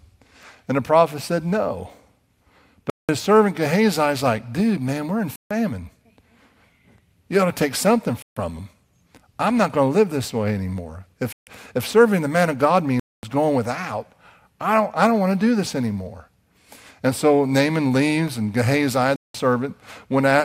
And the prophet said, No, but his servant Gehazi is like, dude, man, we're in famine. You ought to take something from them. I'm not going to live this way anymore. If, if serving the man of God means going without, I don't, I don't want to do this anymore. And so Naaman leaves, and Gehazi, the servant, went